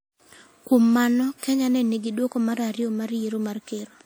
Kuom mano, Kenya ne nigi duoko mar ariyo mar yiero mar ker.